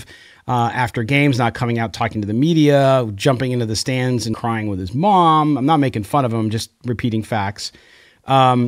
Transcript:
uh, after games, not coming out talking to the media, jumping into the stands and crying with his mom. I'm not making fun of him, I'm just repeating facts. Um,